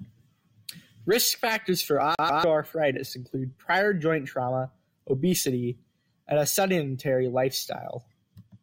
Risk factors for osteoarthritis include prior joint trauma, obesity, and a sedentary lifestyle.